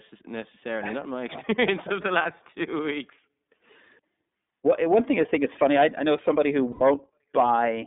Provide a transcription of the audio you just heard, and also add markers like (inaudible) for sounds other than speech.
necess- necessarily. Not my (laughs) experience of the last two weeks. Well, eh, one thing I think is funny. I, I know somebody who won't buy